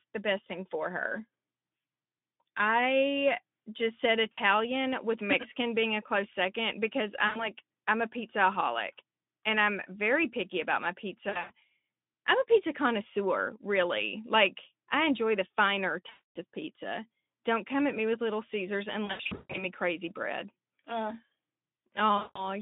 the best thing for her. I just said Italian with Mexican being a close second because I'm like I'm a pizza holic and I'm very picky about my pizza. I'm a pizza connoisseur, really. Like I enjoy the finer types of pizza. Don't come at me with Little Caesars unless you're bringing me crazy bread. Uh. Oh,